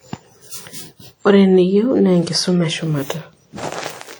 Ore eniyieu naa enkisuma eshumata.